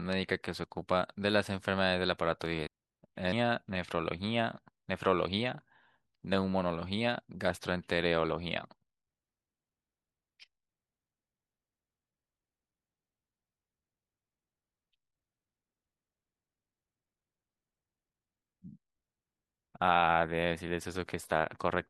médica que se ocupa de las enfermedades del aparato digestivo? Endocrinología, nefrología, nefrología, neumonología, gastroenterología. Ah, debe decirles eso que está